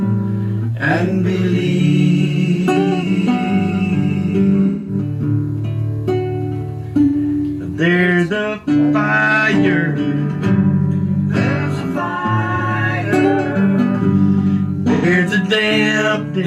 and believe. There's a fire. There's a fire. There's a damn